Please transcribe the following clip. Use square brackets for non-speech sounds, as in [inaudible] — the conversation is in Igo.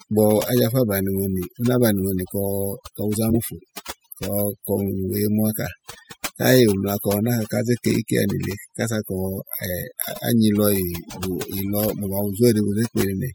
ígbɔ ajafá bàni ùŋonì, ú ná banìi ùŋonì kɔbu Zá ùfùù, kɔ ùŋonì wèe eé mu ákà. Káèè ù mla kɔ ɔwɛ náka ká zé ke íkeanì le kása kɔ [hesitation] ányi lɔ yilɔ, mò màa bu zóɖi bu zé